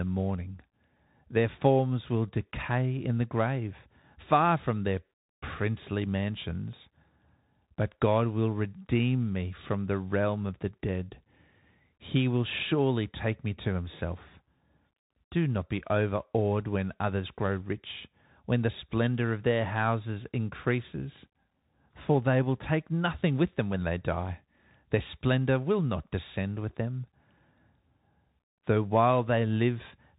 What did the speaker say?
the morning. Their forms will decay in the grave, far from their princely mansions. But God will redeem me from the realm of the dead. He will surely take me to himself. Do not be overawed when others grow rich, when the splendor of their houses increases, for they will take nothing with them when they die. Their splendor will not descend with them. Though while they live,